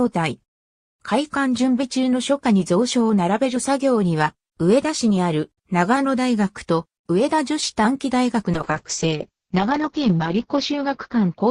体。開館準備中の書家に蔵書を並べる作業には、上田市にある長野大学と上田女子短期大学の学生、長野県マリコ修学館高